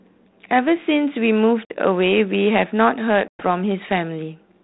ever since we moved away we have not heard from his family